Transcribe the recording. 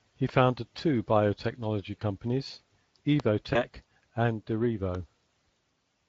He founded two biotechnology companies, "Evotec" and "Direvo".